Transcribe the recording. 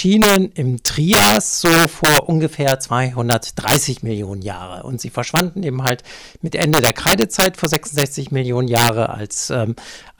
erschienen im Trias so vor ungefähr 230 Millionen Jahre. Und sie verschwanden eben halt mit Ende der Kreidezeit vor 66 Millionen Jahre, als ähm,